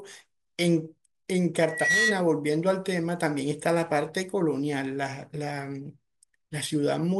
En, en Cartagena, volviendo al tema, también está la parte colonial, la, la, la ciudad